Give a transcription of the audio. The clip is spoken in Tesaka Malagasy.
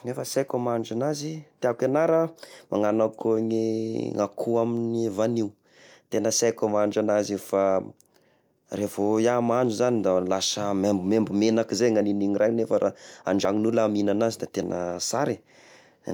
nefa sy aiko ny amahandro agnazy, tiako hianara, magnano akoho ny akoho amin'ny vanio, tegna sy aiko amahandro azy fa revo iaho mahandro zagny da lasa maimbomaimbo megnaka zay agniny raha igny fa raha an-dragnon'olo aho mihigna azy da tegna sara eh,